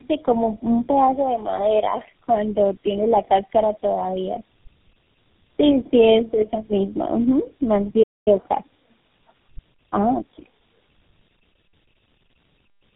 sí, como un pedazo de madera cuando tiene la cáscara todavía. Sí, sí, es esa misma, ujú, Mandioca. Ah, ok.